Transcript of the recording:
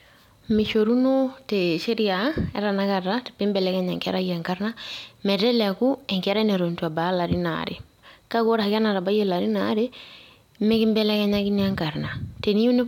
Meishoruno te sheria e tenakata pee ibelekeny enkerai enkarna meteleku enkerai neton eitu ebaya ilarin oare. Kake ore ake enatabayie ilarin oare mmekibelekenyakini enkarna, teniyieu